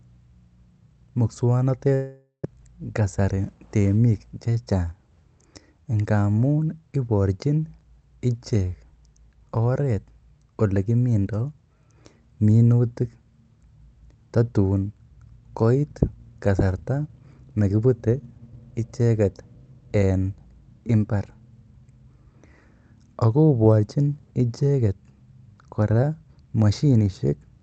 muswoknotetab kasari temik chechang ingamun iborchin ichek oreet olekimindo minutik totun koit kasarta nekibute icheket en imbar, ak kokochin icheket kora moshinishek